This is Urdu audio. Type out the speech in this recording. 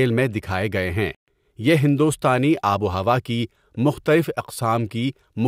میں دکھائے گئے ہیں، یہ ہندوستانی آب و ہوا کی مختلف اقسام کی